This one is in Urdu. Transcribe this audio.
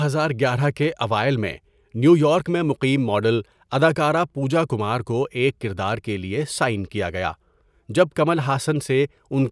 ہزار گیارہ کے اوائل میں، نیویارک میں مقیم ماڈل اداکارہ پوجا کمار کو ایک کردار کے لیے سائن کیا گیا جب کمل ہاسن سے ان